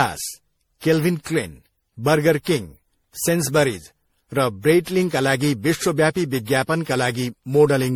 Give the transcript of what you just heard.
Adidas, Calvin Klein, Burger King, Sainsbury's र ब्रेइटलिङका लागि विश्वव्यापी विज्ञापनका लागि मोडलिङ